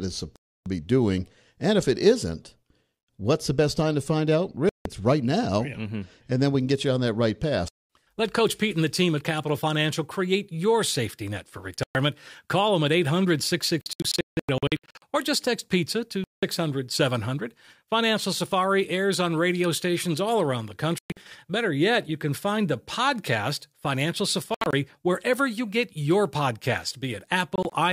is supposed to be doing, and if it isn't. What's the best time to find out? Rick, it's right now. Mm-hmm. And then we can get you on that right path. Let Coach Pete and the team at Capital Financial create your safety net for retirement. Call them at 800 662 6808 or just text pizza to 600 700. Financial Safari airs on radio stations all around the country. Better yet, you can find the podcast Financial Safari wherever you get your podcast, be it Apple,